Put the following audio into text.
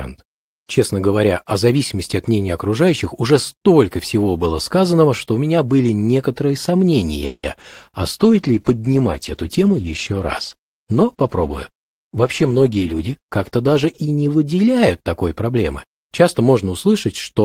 вариант. Честно говоря, о зависимости от мнения окружающих уже столько всего было сказанного, что у меня были некоторые сомнения, а стоит ли поднимать эту тему еще раз. Но попробую. Вообще многие люди как-то даже и не выделяют такой проблемы. Часто можно услышать, что